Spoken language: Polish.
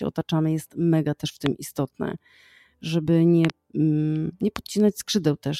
otaczamy, jest mega też w tym istotne żeby nie, mm, nie podcinać skrzydeł też,